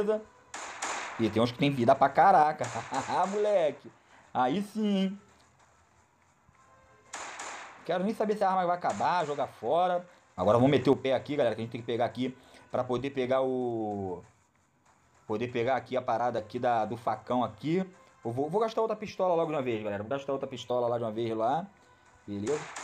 E tem uns que tem vida pra caraca. Ah, moleque. Aí sim, Quero nem saber se a arma vai acabar, jogar fora. Agora vamos meter o pé aqui, galera, que a gente tem que pegar aqui pra poder pegar o... Poder pegar aqui a parada aqui da, do facão aqui. Eu vou, vou gastar outra pistola logo de uma vez, galera. Vou gastar outra pistola lá de uma vez lá. Beleza?